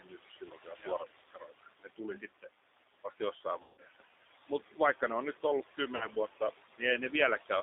myyty silloin vielä tuoremakkaroita. Ne tuli mm. sitten vasta jossain vaiheessa. Mutta vaikka ne on nyt ollut kymmenen vuotta, niin ei ne vieläkään ole